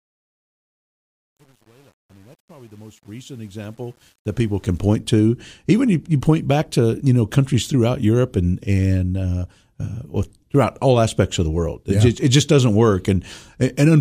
whether it was uh, Venezuela. I mean, that's probably the most recent example that people can point to. Even you, you point back to you know countries throughout Europe and and uh, uh well, throughout all aspects of the world. It, yeah. just, it just doesn't work, and and